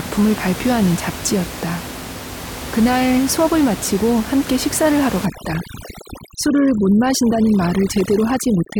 작품을 발표하는 잡지였다. 그날 수업을 마치고 함께 식사를 하러 갔다. 술을 못 마신다는 말을 제대로 하지